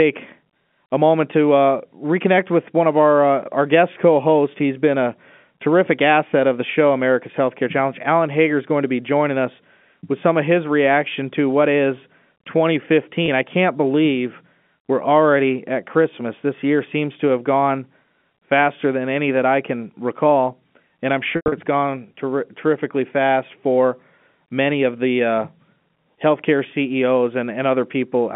take a moment to uh, reconnect with one of our uh, our guest co-hosts. He's been a terrific asset of the show, America's Healthcare Challenge. Alan Hager is going to be joining us with some of his reaction to what is 2015. I can't believe we're already at Christmas. This year seems to have gone faster than any that I can recall and I'm sure it's gone ter- terrifically fast for many of the uh, healthcare CEOs and, and other people